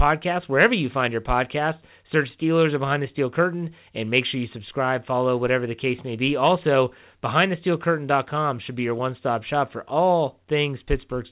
podcasts wherever you find your podcast. Search Steelers or Behind the Steel Curtain and make sure you subscribe, follow, whatever the case may be. Also, BehindTheSteelCurtain.com should be your one stop shop for all things Pittsburgh